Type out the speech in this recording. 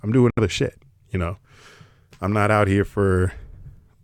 I'm doing other shit, you know. I'm not out here for